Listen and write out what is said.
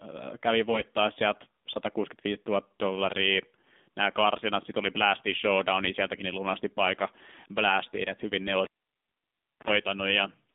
kävi voittaa sieltä 165 000 dollaria, nämä karsinat, sitten oli blasti Showdown, niin sieltäkin ne lunasti paikka Blastiin, että hyvin ne on hoitanut, ja